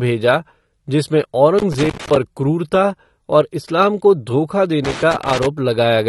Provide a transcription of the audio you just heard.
भेजा, जिसमें औरंगजेब पर क्रूरता और इस्लाम को धोखा देने का आरोप लगाया